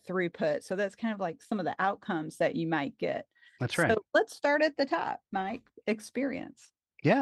throughput. So that's kind of like some of the outcomes that you might get. That's right. So let's start at the top, Mike. Experience. Yeah.